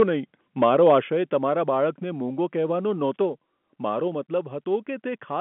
નહીં. મારો આશય તમારા બાળકને મૂંગો કહેવાનો નહોતો. મારો મતલબ હતો કે તે